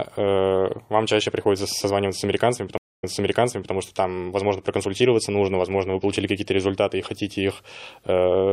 э, вам чаще приходится созваниваться с американцами, потому что там, возможно, проконсультироваться нужно, возможно, вы получили какие-то результаты и хотите их... Э,